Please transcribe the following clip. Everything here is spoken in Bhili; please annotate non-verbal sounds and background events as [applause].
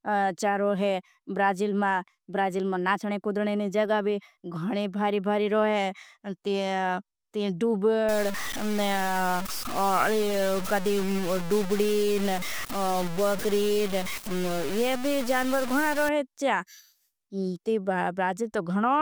चाय रोहे ब्राजिल मां ब्राजिल मां न [hesitation] तीन। डूबड [hesitation] कदी [hesitation] डूबडीन बाकरीन। ये भी जानवर गणा रोहे चाय, ती ब्राजिल तो गणो